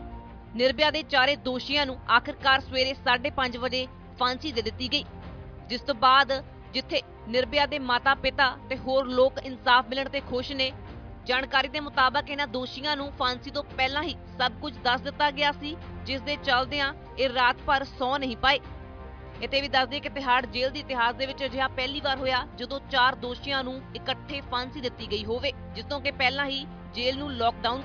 ਨਿਰਭਿਆ ਦੇ ਚਾਰੇ ਦੋਸ਼ੀਆਂ ਨੂੰ ਆਖਰਕਾਰ ਸਵੇਰੇ 5:30 ਵਜੇ ਫਾਂਸੀ ਦੇ ਦਿੱਤੀ ਗਈ ਜਿਸ ਤੋਂ ਬਾਅਦ ਜਿੱਥੇ ਨਿਰਭਿਆ ਦੇ ਮਾਤਾ-ਪਿਤਾ ਤੇ ਹੋਰ ਲੋਕ ਇਨਸਾਫ ਮਿਲਣ ਤੇ ਖੁਸ਼ ਨੇ ਜਾਣਕਾਰੀ ਦੇ ਮੁਤਾਬਕ ਇਹਨਾਂ ਦੋਸ਼ੀਆਂ ਨੂੰ ਫਾਂਸੀ ਤੋਂ ਪਹਿਲਾਂ ਹੀ ਸਭ ਕੁਝ ਦੱਸ ਦਿੱਤਾ ਗਿਆ ਸੀ ਜਿਸ ਦੇ ਚੱਲਦਿਆਂ ਇਹ ਰਾਤ ਭਰ ਸੌ ਨਹੀਂ ਪਾਏ ਇਤੇ ਵੀ ਦੱਸ ਦਈਏ ਕਿ ਤਿਹਾੜ ਜੇਲ੍ਹ ਦੇ ਇਤਿਹਾਸ ਦੇ ਵਿੱਚ ਅਜਿਹਾ ਪਹਿਲੀ ਵਾਰ ਹੋਇਆ ਜਦੋਂ ਚਾਰ ਦੋਸ਼ੀਆਂ ਨੂੰ ਇਕੱਠੇ ਫਾਂਸੀ ਦਿੱਤੀ ਗਈ ਹੋਵੇ ਜਿਸ ਤੋਂ ਕਿ ਪਹਿਲਾਂ ਹੀ ਜੇਲ੍ਹ ਨੂੰ ਲੋਕਡਾਊਨ